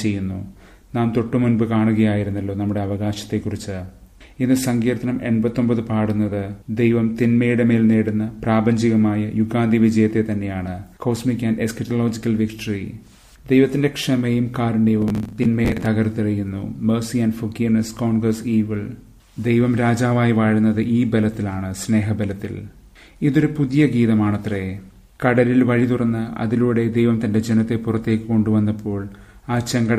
ചെയ്യുന്നു നാം തൊട്ടുമുൻപ് കാണുകയായിരുന്നല്ലോ നമ്മുടെ അവകാശത്തെക്കുറിച്ച് ഇന്ന് സങ്കീർത്തനം എൺപത്തൊമ്പത് പാടുന്നത് ദൈവം തിന്മയുടെ മേൽ നേടുന്ന പ്രാപഞ്ചികമായ യുഗാന്തി വിജയത്തെ തന്നെയാണ് കോസ്മിക് ആൻഡ് എസ്കറ്റോളജിക്കൽ വിക്ടറി ദൈവത്തിന്റെ ക്ഷമയും കാരുണ്യവും തിന്മയെ തകർത്തെറിയുന്നു mercy and forgiveness conquers evil ദൈവം രാജാവായി വാഴുന്നത് ഈ ബലത്തിലാണ് സ്നേഹബലത്തിൽ ഇതൊരു പുതിയ ഗീതമാണത്രേ കടലിൽ വഴി തുറന്ന് അതിലൂടെ ദൈവം തന്റെ ജനത്തെ പുറത്തേക്ക് കൊണ്ടുവന്നപ്പോൾ ആ ചെങ്കടൽ